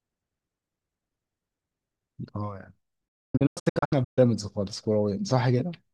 اه يعني ما عندناش ثقه احنا في بيراميدز خالص كرويا صح كده؟